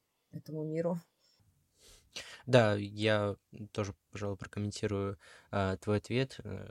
этому миру. Да, я тоже, пожалуй, прокомментирую а, твой ответ э,